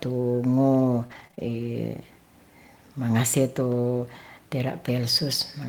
tu mongase tu tera pelsus